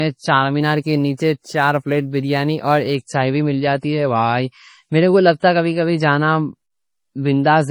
میں چارمینار کے نیچے چار پلیٹ بریانی اور ایک چائے بھی مل جاتی ہے. میرے کو لگتا کبھی کبھی جانا بنداس